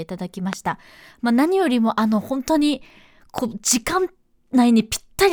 いただきました。まあ、何よりもあの本当に、こう、時間内にぴった